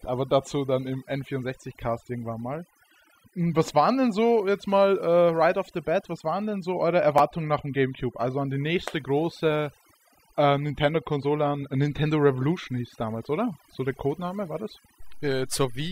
aber dazu dann im N64-Cast irgendwann mal. Hm, was waren denn so, jetzt mal äh, right off the bat, was waren denn so eure Erwartungen nach dem GameCube? Also an die nächste große äh, Nintendo-Konsole, an äh, Nintendo Revolution hieß damals, oder? So der Codename war das? Äh, zur Wii,